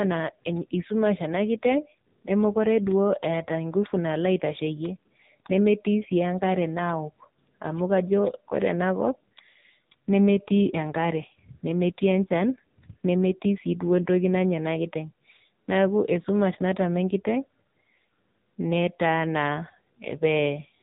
anaa isumash ena kiteng nemokure duo eeta ingufu nalo aitasheyie nemetii sii enkare naok amu kajo kore enakop nemetii enkare nemetii enchan nemetii sii duo entoki nanya ena kiteng naku esumash natama enkiteng netaa enaa peye.